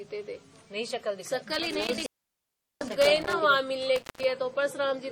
जीते थे नहीं शकल दिखाई शकल वहाँ मिलने लिए तो परसुराम जी